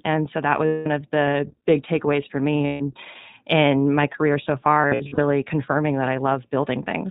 And so that was one of the big takeaways for me and in my career so far is really confirming that I love building things